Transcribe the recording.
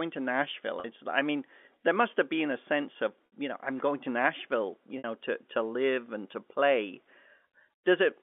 to Nashville. It's, I mean, there must have been a sense of, you know, I'm going to Nashville, you know, to, to live and to play. Does it,